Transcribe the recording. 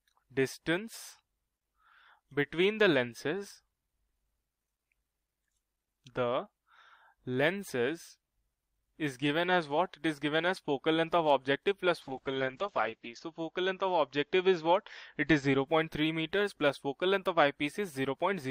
distance between the lenses, the lenses is given as what? It is given as focal length of objective plus focal length of eyepiece. So focal length of objective is what? It is 0.3 meters plus focal length of eyepiece is 0.05